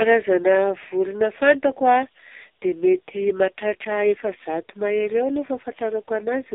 Karazana vorona fantako a dia mety mahatratra efajato mahery eo aloha ny fahafantarako anazy